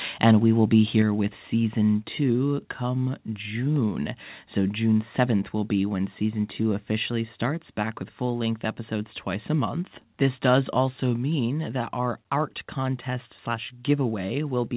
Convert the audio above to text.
and we will be here with season two come June. So June 7th will be when season two officially starts, back with full length episodes twice a month. This does also mean that our art contest slash giveaway will be